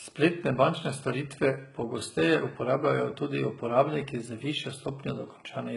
Spletne bančne storitve pogosteje uporabljajo tudi uporabniki z višjo stopnjo dokončane